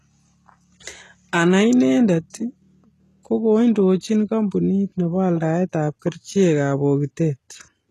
Anao inendet kokiindochin kampunit nebo aldaetab kerichekab bogitet